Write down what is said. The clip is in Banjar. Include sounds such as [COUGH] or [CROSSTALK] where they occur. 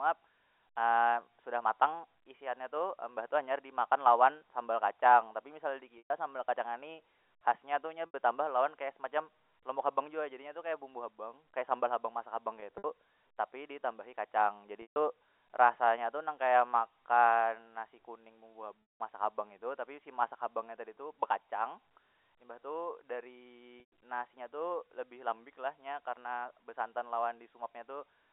[HESITATION] sudah matang isian nya tu mbah tu hanyar dimakan lawan sambal kacang tapi misalnya dikita sambal kacang nya ni has nya tu nya betambah lawan semacam lombok habang jua jadi nya tu kaya bumbu habang kaya sambal habang masak habang keitu tapi ditambahi kacang jadi tu rasanya tu nang kaya makan nasi kuning bumbu habang masak habang itu tapi si masak habang nya tadi tu bekacang imbah tu dari nasi nya tu lebih lambik lah nya karna besantan lawan disungap nya tu